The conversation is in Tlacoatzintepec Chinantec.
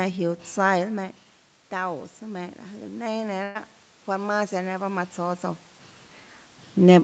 meinhâ jiuå tsaíã sùà meinhâ tauè sùà meinhâ láhå jøè neinâ nenã lahâ farmacia nenã bahâ manã tsóâ tsouã nenã